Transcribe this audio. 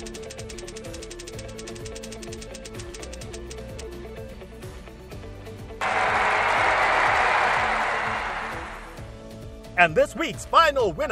And this week's final winner